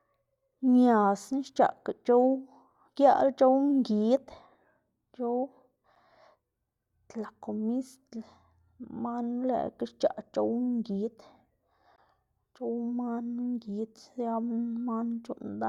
Miasna xc̲h̲aꞌka c̲h̲ow giaꞌl chow ngid c̲h̲ow. Tlokomistle man knu lëꞌkga xc̲h̲aꞌ c̲h̲ow ngid, c̲h̲ow man knu ngid sia man knu c̲h̲uꞌnn